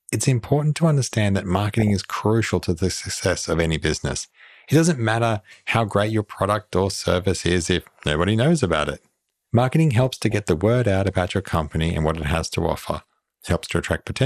it's important to understand that marketing is crucial to the success of any business. It doesn't matter how great your product or service is if nobody knows about it. Marketing helps to get the word out about your company and what it has to offer. It helps to attract potential